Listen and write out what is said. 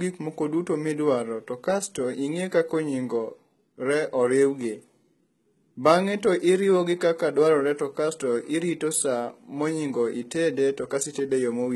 gik moko duto midwaro, to kasto ing'e kaka onyingore oriwgi. Bang'e to iriwogi kaka dwarore to kasto irito sa monyingo itede to kasto itede e yo